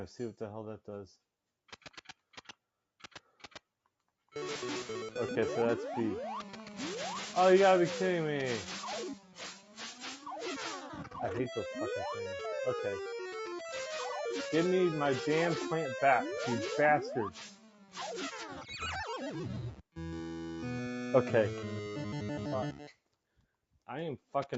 see what the hell that does. Okay, so that's B. Oh, you gotta be kidding me. I hate those fucking things. Okay. Give me my damn plant back, you bastard. Okay. Fuck. I am fucking